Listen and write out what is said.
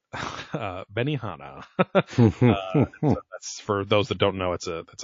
uh, Benihana. uh, so that's for those that don't know. It's a it's